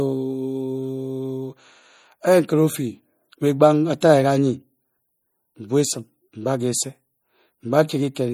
oooh! ah lutuk opē le epank kateng kaye impuasem kese tuba due kebel